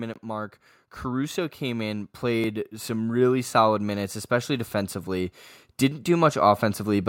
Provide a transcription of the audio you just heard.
minute mark. Caruso came in, played some really solid minutes, especially defensively. Didn't do much offensively,